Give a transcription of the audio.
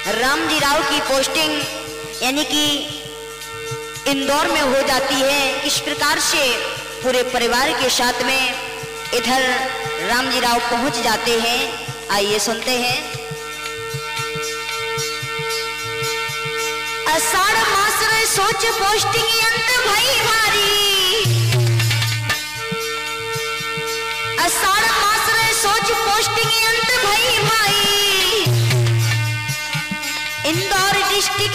जाती है इस प्रकार से पूरे परिवार के साथ में इधर रामजी राव पहुंच जाते हैं आइए सुनते हैं अषाढ़ मास सोच पोस्टिंग अंत भाई भारी अषाढ़ मास सोच पोस्टिंग अंत इंदौर डिस्ट्रिक्ट